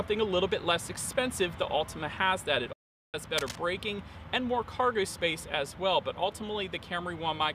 something a little bit less expensive, the Altima has that. It has better braking and more cargo space as well, but ultimately the Camry won my